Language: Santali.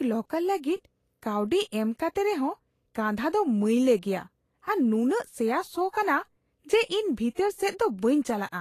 ᱞᱚᱠᱟᱨ ᱞᱟᱹᱜᱤᱫ ᱠᱟᱹᱣᱰᱤ ᱮᱢ ᱠᱟᱛᱮ ᱨᱮᱦᱚᱸ, ᱠᱟᱸᱫᱦᱟ ᱫᱚ ᱢᱟᱹᱭᱞᱟᱹ ᱜᱮᱭᱟ ᱟᱨ ᱱᱩᱱᱟᱹᱜ ᱥᱮᱭᱟ ᱥᱚ ᱠᱟᱱᱟ ᱡᱮ ᱤᱧ ᱵᱷᱤᱛᱟᱹᱨ ᱥᱮᱫ ᱫᱚ ᱵᱟᱹᱧ ᱪᱟᱞᱟᱜᱼᱟ